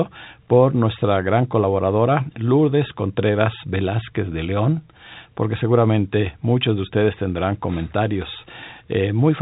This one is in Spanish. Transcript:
por nuestra gran colaboradora Lourdes Contreras Velázquez de León, porque seguramente muchos de ustedes tendrán comentarios eh, muy